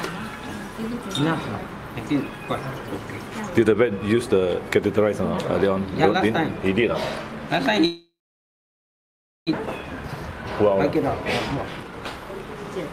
Okay. Did the vet use the catheterizer early on? Yeah, He did? Uh? Last time Wow. Okay.